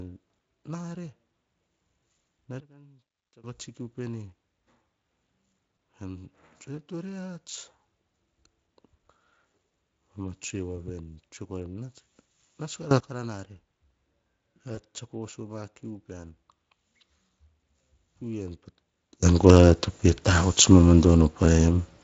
'nare, nare kan tsiako tsi kiu pene.' an tsoe, 'to reats'. Ma tsoe voa veni, tsuba em nats, nasua na kare nare. Ka tsiako voso ma a kiu pean. Kiu ean, ean pa to tavuts mama dono paim.